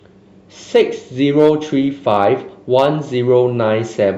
six zero three five one zero nine